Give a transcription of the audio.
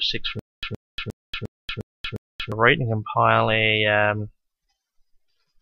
6 from write and compile a, um,